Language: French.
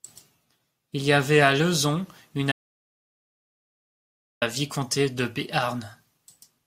Il y avait à Lezons une la vicomté de Béarn.